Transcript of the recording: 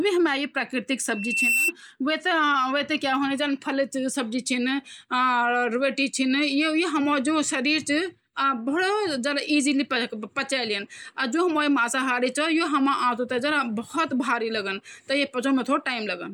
पांणी कि कमि से शरीर माँ उल्टी, डायरिया, ज्यादा पसीना ऊँण, किडनी खराब व्हे सकदि।